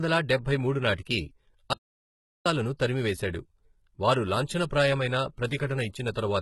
వందల డబ్బై మూడు నాటికి, మీర్జాలను తరిమివేసాడు, వారు లాంఛనప్రాయమైన ప్రతిఘటన ఇచ్చిన తరువాత